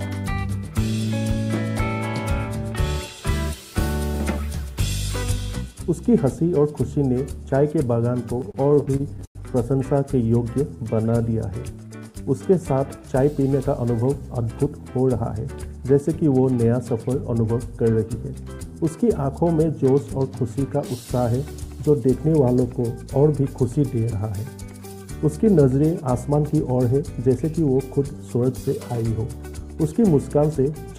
उसकी हंसी और खुशी ने चाय के बागान को और भी प्रशंसा के योग्य बना दिया है उसके साथ चाय पीने का अनुभव अद्भुत हो रहा है जैसे कि वो नया सफ़र अनुभव कर रही है उसकी आंखों में जोश और खुशी का उत्साह है जो देखने वालों को और भी खुशी दे रहा है उसकी नज़रें आसमान की ओर है जैसे कि वो खुद सूरज से आई हो उसकी मुस्कान से